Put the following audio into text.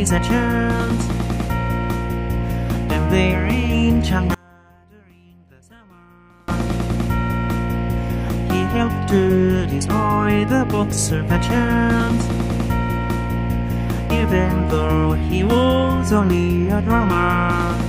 achievements they in China during the summer. He helped to destroy the Boxer factions, even though he was only a drummer.